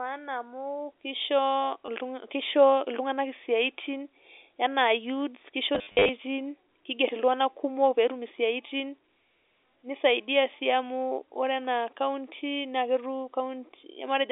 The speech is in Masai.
maana amu kisho kisho iltunganak isiatin anaa youth kisho isiaitin ,kiger iltunganak kumok petum isiatin nisaidia si amu ore ena county naa ketum county naa ketu matejo